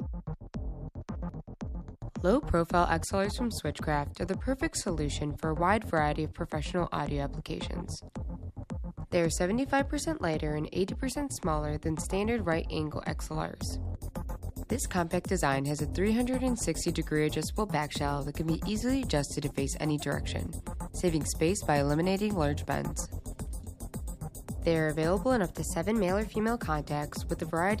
Low profile XLRs from Switchcraft are the perfect solution for a wide variety of professional audio applications. They are 75% lighter and 80% smaller than standard right angle XLRs. This compact design has a 360 degree adjustable back shell that can be easily adjusted to face any direction, saving space by eliminating large bends. They are available in up to 7 male or female contacts with a variety